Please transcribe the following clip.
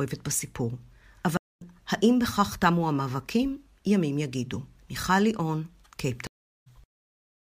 המעורבת בסיפור. אבל האם בכך תמו המאבקים? ימים יגידו. מיכל ליאון, קייפטאון.